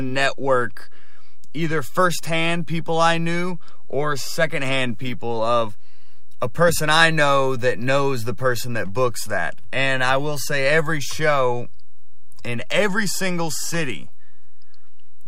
network, either firsthand people I knew or secondhand people of a person I know that knows the person that books that. And I will say, every show in every single city,